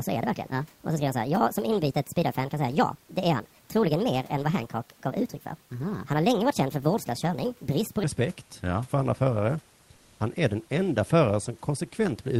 så är det verkligen. Ja. Och så skrev han så här, jag som inbitet speedway-fan kan säga ja, det är han. Troligen mer än vad Hancock gav uttryck för. Aha. Han har länge varit känd för vårdslös körning, brist på respekt ja. för andra förare. Han är den enda förare som konsekvent blir